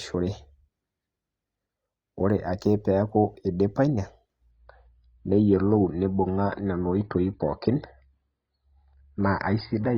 neyiolou neibunga nena oitoi pookin